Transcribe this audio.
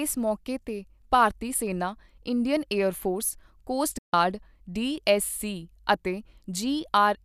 ਇਸ ਮੌਕੇ ਤੇ ਭਾਰਤੀ ਸੈਨਾ, Indian air force, coast guard, DSC ਅਤੇ ਜੀਆਰਈਐਫ